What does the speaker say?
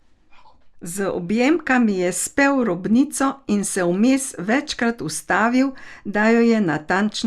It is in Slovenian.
Z objemkami je spel robnico in se vmes večkrat ustavil, da jo je natančno